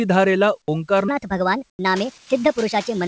त्रिधारेला ओंकारनाथ भगवान नामे सिद्धपुरुषाचे मंदिर